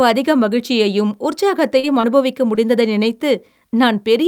அதிக மகிழ்ச்சியையும் உற்சாகத்தையும் அனுபவிக்க முடிந்ததை நினைத்து நான் பெரிய